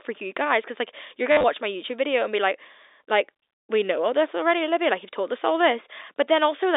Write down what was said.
for you guys because like you're gonna watch my YouTube video and be like, like we know all this already, Olivia. Like you've told us all this, but then also